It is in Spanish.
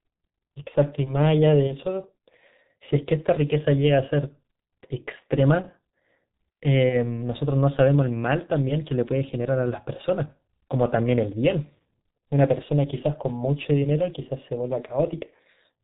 exacto. Y más allá de eso. Si es que esta riqueza llega a ser extrema, eh, nosotros no sabemos el mal también que le puede generar a las personas, como también el bien. Una persona quizás con mucho dinero quizás se vuelva caótica.